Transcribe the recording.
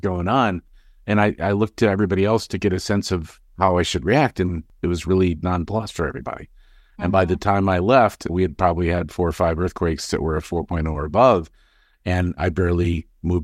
going on? And I, I looked to everybody else to get a sense of how I should react. And it was really nonplussed for everybody. And by the mm-hmm. time I left, we had probably had four or five earthquakes that were at 4.0 or above. And I barely moved